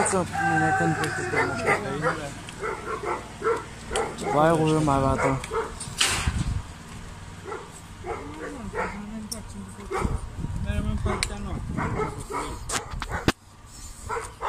să mine când pe câte Vai rulă mai arată. Merem în